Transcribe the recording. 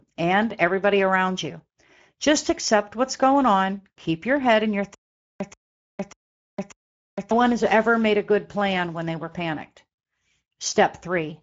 and everybody around you. Just accept what's going on, keep your head and your thoughts one has ever made a good plan when they were panicked. Step three,